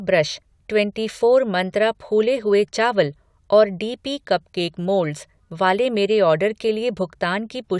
brush, twenty four Mantra फूले हुए चावल और डी पी कपकेक मोल्डस वाले मेरे ऑर्डर के लिए भुगतान की